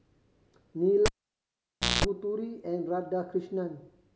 Neila Tanguturi and Radhakrishnan